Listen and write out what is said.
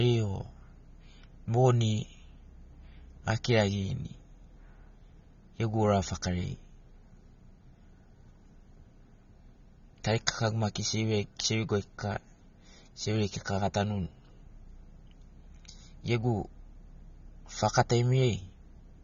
o moni akiragirini gegu ura fakariai tari kakagu maki seviguai kika seviriai kika gatanun gegu faka taimiriai